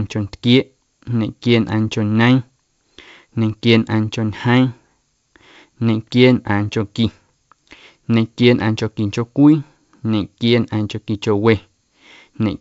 ntquieeꞌ, ñequieenꞌaaⁿncho ñeeⁿ, ñequieenꞌaaⁿncho ñjeeⁿ, ñequieenꞌaaⁿnchonqui, ñequieenꞌaaⁿnchonquincho cwii, ñequieenꞌaaⁿnchonquincho we,